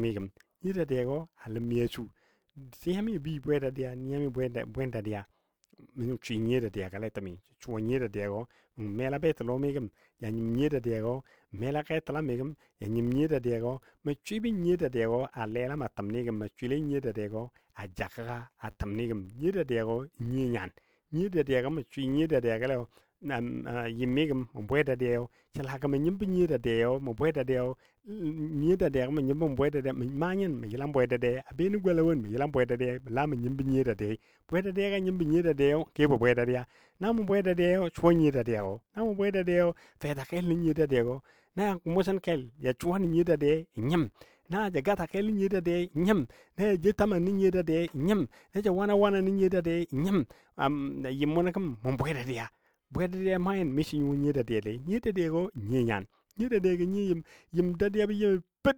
mi gəm, nyiyo dadiya gɔ a ləm mi a sʊ tiyami abəi bwe dadiya nyiya mi bwen dadiya n swɨ nyiyo dadiyagɔle təmi suwa nyiyo dadiyagɔ n mela betilɔmi gəm ja nyim nyiyo dadiyagɔ məla ketəlam mi gəm ja nyiyo dadiya gɔ. Mə swɨbɔ nyiyo dadiyagɔ a lelam a təmni gəm mə swɨle nyiyo dadiya gɔ a ja kəgga a təmni gəm. Nyiyo dadiya gɔ nyiyo nyan, nyiyo dadiyagɔ mə swɨ nyiyo dadiyagɔle, na yɨ mi gəm mə bwe dadiyayo sə la gɔ mə nyimbɔ nyiyo dadiyai mə bwe dadiyayo mə maa nyin mə yəlam bwe dadiyai, be nə gola won mə yəlam bwe dadiya la mə nyimbo nyiyo dadiya, bwe dadiyagɔ a nyimbo nyiyo dadiyai kebɔ bwe dadiya. Na mʊ dadiyai suwa nyiyo na mʊ bwe dadiyai, fɛta kelo nə nyiyo dadiya na mʊsin kel ja sʊwa nən nyiyo dadiyai n nyim, na ja gata kel nən nyiyo dadiyai n nyim na ja joʊ təman nən nyiyo dadiyai n nyim, na ja wana wanan nə nyiyo dadiyai n nyim, a yɨm mʊnɔ gəm o bwe dadiya. Bwe dadiya a maa nyin miso nyuwa nyiyo dadiyalei, nyiyo dadiya gɔ nyiyo nyan nyiyo dadiya gɔ nyiyo yɨm, yɨm dadiyabɔ yɨmi per.